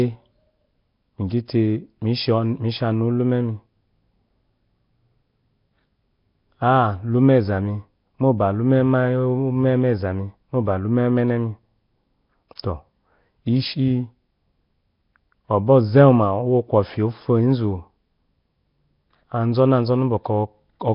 le megyi te, me shi anuwu'a la ume mi a'a lu umenzami to eshi ɔbwɔze wumawuu umenenmi to eshi obwɔze wumawuu ɔwɔ kwɔfi ofu enze azonu azonu kɔkwɔ